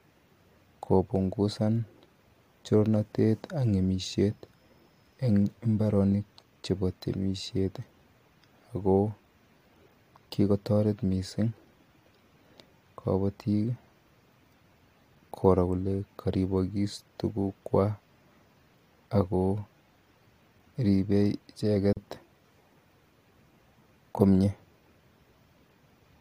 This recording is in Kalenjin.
kopungusan chorset en mbarenik chebo temisiet ih. Ako kikotaret missing kabatik ih koro kole karibakis tuguk kwak ako ribe icheket komie.